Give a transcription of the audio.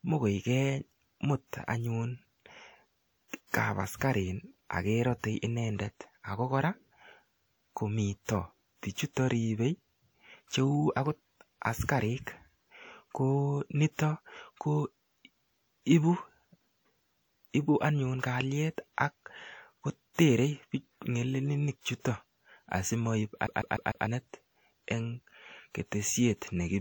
mokoi kemut anyun kap askarin akerotei inendet ako kora komito bichuto ripei cheu akot askarik ko nitok ko ibu anyun kaliet akoterei ng'elelinik chuto asimoip asenet eng ketesiet nekipire